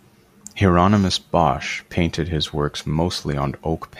Hieronymus Bosch painted his works mostly on oak